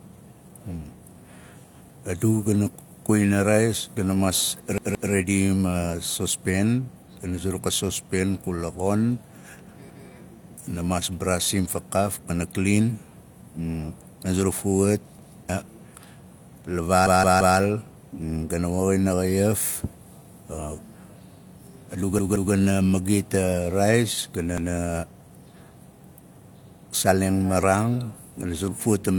a du gana kuwin a raais gana maas rediim a sospen gana zuruk a sospen kula xon gana maas vbraasim fakaaf kana klin gana zuruk fa wat a vaal gana zuruk fa wat la vaal gana woxin a xaif a du gana magita raais gana saaleng maraang gana zuruk fawaat a